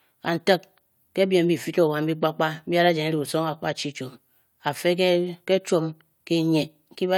kantik. ke biem bi fii to wa mbyi kpakpa mbi a da jang e ri busong a a kwu a chi chiom a fe ke chiom, kenyie nki